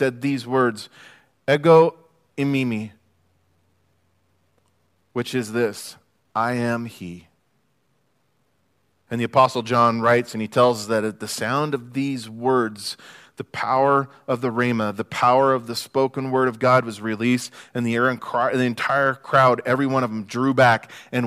said these words Ego imimi, which is this I am he. And the Apostle John writes, and he tells us that at the sound of these words, the power of the Rhema, the power of the spoken word of God was released, and the, the entire crowd, every one of them, drew back and